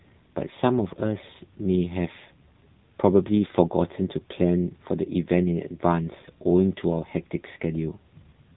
but some of us may have probably forgotten to plan for the event in advance owing to our hectic schedule